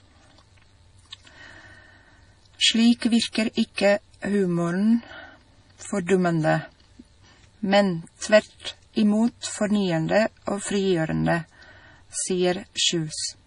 Slik virker ikke humoren fordummende, men tvert imot fornyende og frigjørende, sier Kjus.